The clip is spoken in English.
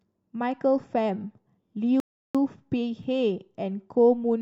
Michael Fam Peihe and Koh Mun